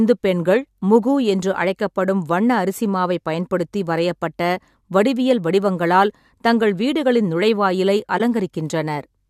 இந்து பெண்கள் முகு என்று அழைக்கப்படும் வண்ண அரிசி மாவைப் பயன்படுத்தி வரையப்பட்ட வடிவியல் வடிவங்களால் தங்கள் வீடுகளின் நுழைவாயிலை அலங்கரிக்கின்றனர்.